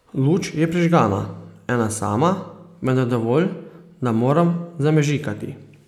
Luč je prižgana, ena sama, vendar dovolj, da moram zamežikati.